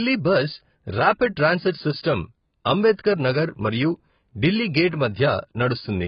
Delhi bus rapid transit system Ambedkar Nagar మరియు Delhi gate మధ్య నడుస్తుంది.